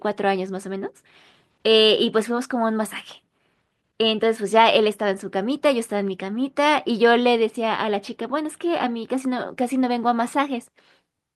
24 años más o menos. eh, y pues fuimos como a un masaje. Entonces pues ya él estaba en su camita, yo estaba en mi camita y yo le decía a la chica, bueno, es que a mí casi no, casi no vengo a masajes.